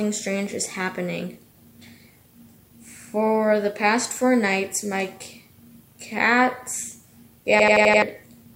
strange is happening. For the past four nights, my cats gathered